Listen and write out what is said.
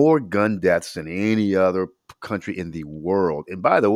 gun deaths than any other country in the world. And by the